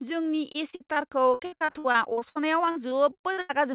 जोंनि ए.सि. तारखौ खेरखाथ'आ अरस'नायाव आं जोबोद रागा